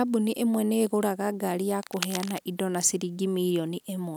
Kambuni ĩmwe nĩ ĩgũraga ngari ya kũheana indo na ciringi milioni ĩmwe.